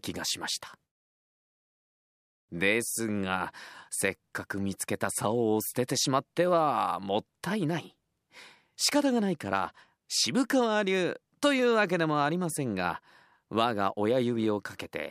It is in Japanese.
気がしましたですがせっかく見つけた竿を捨ててしまってはもったいない仕方がないから渋川流というわけでもありませんが我が親指をかけて